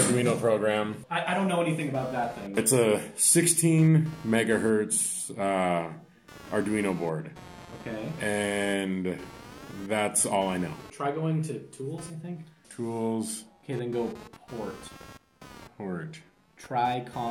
Arduino program. I, I, don't know anything about that thing. It's a 16 megahertz uh, Arduino board. Okay. And that's all I know. Try going to tools, I think. Tools. Okay, then go port. Port. TRICOM3.